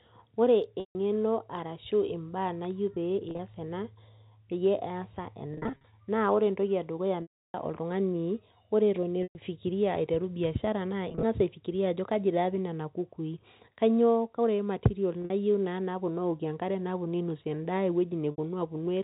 Ore eng'eno arashu imbaa nayou pee ias ena, peyie easa ena, naa ore entoki edukuya oltung'ani, ore eton fikiria aiteru biashara naa ing'as aifikiria ajo kaji dei apik nena kukui, kainyoo koree material nayou naa napuonu aokie enkare napuonu ainosie endaa, ewueji napuonu apuonu